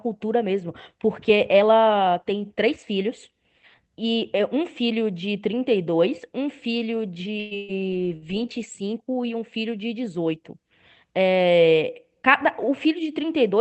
cultura mesmo porque ela tem três filhos e é um filho de 32, um filho de 25 e cinco e um filho de 18. É, cada, o filho de 32